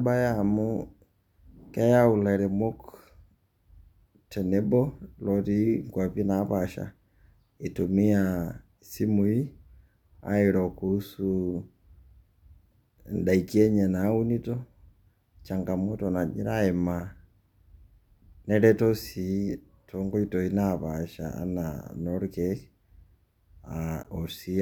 enabae amu keyau ilairemok tenebo lotii nkwapi naapasha eitumia isimui airo kuhusu indaiki enye naunito, changamoto nagira aimia, nereto sii tonkoitoi napaasha anaa inoolkeek arashu o sii